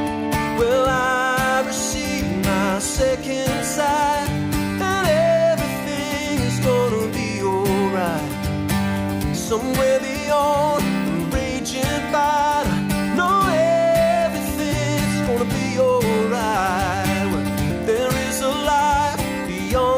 somewhere beyond the raging fight. know everything's gonna be alright. Well, there is a life beyond